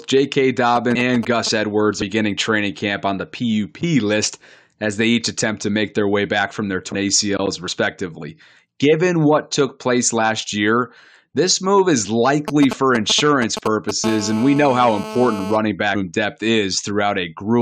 J.K. Dobbins and Gus Edwards beginning training camp on the PUP list as they each attempt to make their way back from their torn ACLs, respectively. Given what took place last year, this move is likely for insurance purposes, and we know how important running back room depth is throughout a grueling